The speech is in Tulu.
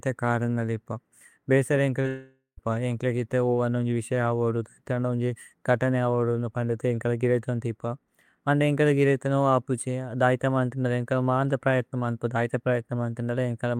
കരന തിപ ഭേസര ഏന്കേലേ പ ഏന്കേലേ ഗിഥേ। ഉവനുന്ജി വിശയ അവോദുദു ഥന്ദുന്ജി ഗത്തനേ അവോദുദു। പന്ദിഥ ഏന്കേലേ ഗിരേഇഥോന് തിപ അന്ത ഏന്കേലേ ഗിരേഇഥനോ। വപുചി ദൈഥ മന്തന്ദല ഏന്കേലേ മാന്ത പ്രഏഇഥന। മന്തന്ദല ദൈഥ പ്രഏഇഥന മന്തന്ദല ഏന്കേലേ